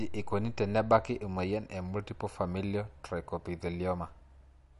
eikoni tenebaki emoyian e multiple familial trichoepithelioma?